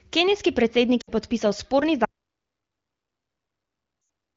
Kenijski predsednik podpisal sporni